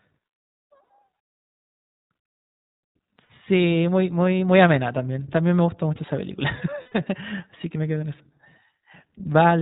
Sí, muy, muy, muy amena también. También me gusta mucho esa película, así que me quedo con eso. Vale,